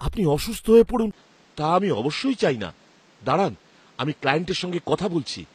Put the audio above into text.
আপনি অসুস্থ হয়ে পড়ুন, তা আমি অবশ্যই চাই না। দাঁড়ান, আমি ক্লায়েন্টের সঙ্গে কথা বলছি।